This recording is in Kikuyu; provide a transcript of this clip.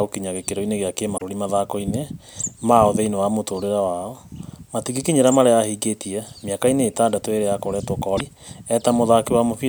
gũkinya gĩkĩro kĩa kĩmabũrũri mathakoinĩ mao thĩiniĩ wa mũtũrĩre wao, matingĩkinyĩra marĩa ahingĩtie mĩakainĩ ĩtandatũ ĩrĩa akoretwo korenjinĩ eta mũthaki wa mũbira